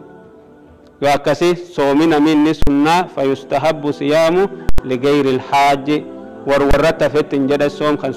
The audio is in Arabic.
jedhe يؤكسي صومنا مني سنة فيستحب صيام لغير الحاج ورورت فتن جد الصوم خان